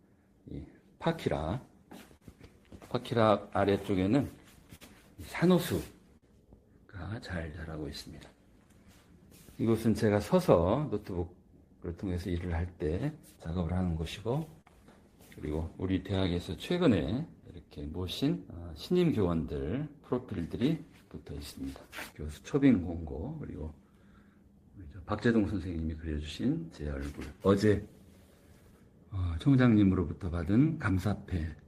파키라 파키라 아래쪽에는 산호수가 잘 자라고 있습니다. 이곳은 제가 서서 노트북을 통해서 일을 할 때 작업을 하는 곳이고 그리고 우리 대학에서 최근에 이렇게 모신 아, 신임 교원들 프로필들이 붙어 있습니다. 교수 초빙 공고 그리고 박재동 선생님이 그려주신 제 얼굴 어제 어, 총장님으로부터 받은 감사패입니다.